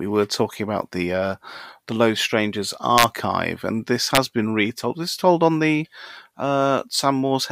we were talking about the uh, the Low Strangers archive, and this has been retold. This is told on the uh, Sam Moore's